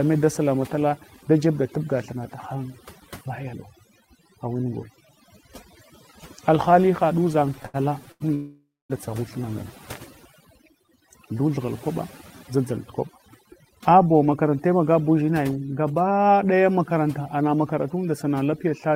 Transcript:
da salamatala dajeb da tubga thuna tahan an haya huwa, aghueni gol. Alhali haɗ udʒang tala unda tsaghu thuna nganaw thuthgal kwaɓa, dzafdʒal tukwaɓa, abe makarante magab udʒinayinwu gabadaya makaranta, ama makarantunɗa sana lapiya thada,